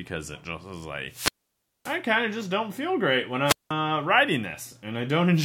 because it just was like kind of just don't feel great when uh, riding this and I don't